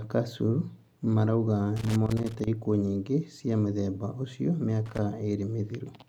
Kasur, maraũga nĩmonete ikuũ nyingĩ cia mũthemba ucio miaka ĩĩri mĩthiru.